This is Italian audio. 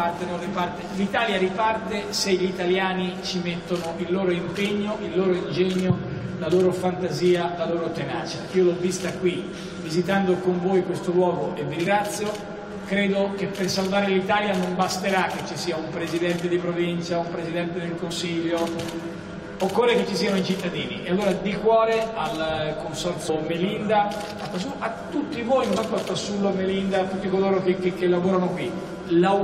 riparte, non riparte. L'Italia riparte se gli italiani ci mettono il loro impegno, il loro ingegno, la loro fantasia, la loro tenacia. Io l'ho vista qui, visitando con voi questo luogo e vi ringrazio. Credo che per salvare l'Italia non basterà che ci sia un presidente di provincia, un presidente del Consiglio, occorre che ci siano i cittadini e allora di cuore al consorzio Melinda, a, Tassullo, a tutti voi, non soltanto a Tassullo, Melinda, a tutti coloro che, che, che lavorano qui,